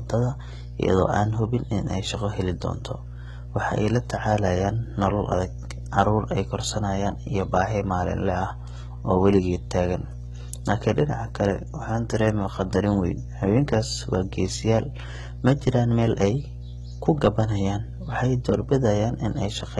waddada iyadoo aan hubin in ay shaqo heli doonto. Waxa ay la tacaalayaan nolol adag, carruur ay korsanayaan, iyo baahi maalinle ah oo weligeed taagan. Laakiin dhinaca kale, waxaan dareemaa qadarin weyn. Haweenkaas waa geesiyaal – ma jiraan meel ay ku ganbanayaan, waxay doorbidayaan in ay